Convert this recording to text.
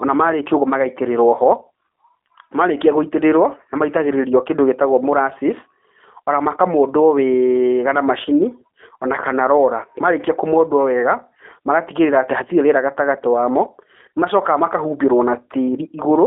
ona marĩkia ũguo magaitĩrĩrwo ho. Marĩkia gũitĩrĩrwo nĩ maitagĩrĩrio kĩndũ gĩtagwo molasses ona makamondwo wega na macini ona kana roller. Marĩkia kũmondwo wega magatigĩrĩra atĩ hatirĩ rĩera gatagatĩ wa mo. Nĩ macokaga makahumbĩrwo na tĩĩri igũrũ,